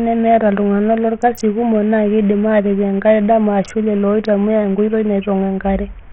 nemeeta iltungana lorkasi kumok naa keidim aatipik enkare dama aashu lelo oitumiya enkoitoi naitong' enkare.